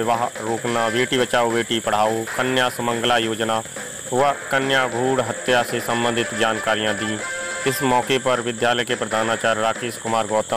विवाह रोकना बेटी बचाओ बेटी पढ़ाओ कन्या सुमंगला योजना व कन्या भूड़ हत्या से संबंधित जानकारियां दी इस मौके पर विद्यालय के प्रधानाचार्य राकेश कुमार गौतम